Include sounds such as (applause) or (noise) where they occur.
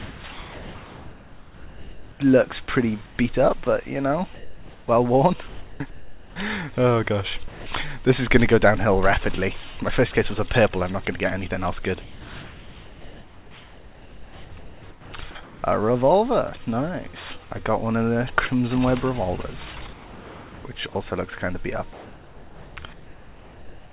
Looks pretty beat up, but you know, well worn. (laughs) oh gosh. This is going to go downhill rapidly. My first case was a purple, I'm not going to get anything else good. A revolver. Nice. I got one of the Crimson Web revolvers. Which also looks kind of beat up.